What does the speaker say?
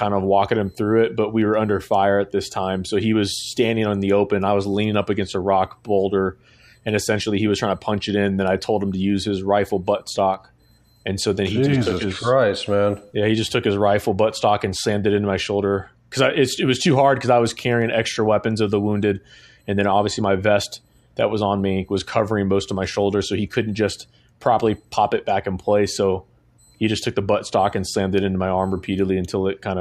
kind of walking him through it. But we were under fire at this time, so he was standing on the open. I was leaning up against a rock boulder, and essentially he was trying to punch it in. Then I told him to use his rifle buttstock, and so then he Jesus just took his Christ, man. Yeah, he just took his rifle buttstock and slammed it into my shoulder because it was too hard because I was carrying extra weapons of the wounded, and then obviously my vest that was on me was covering most of my shoulder, so he couldn't just properly pop it back in place. So he just took the butt stock and slammed it into my arm repeatedly until it kind